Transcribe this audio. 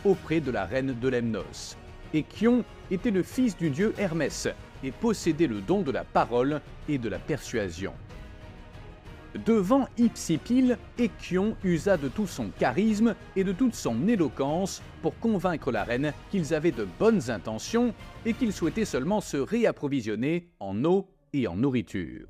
auprès de la reine de Lemnos. Échion était le fils du dieu Hermès et possédait le don de la parole et de la persuasion. Devant Ipsipile, Échion usa de tout son charisme et de toute son éloquence pour convaincre la reine qu'ils avaient de bonnes intentions et qu'ils souhaitaient seulement se réapprovisionner en eau et en nourriture.